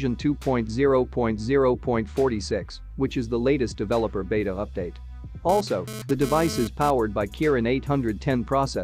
2.0.0.46, which is the latest developer beta update. Also, the device is powered by Kirin 810 processor,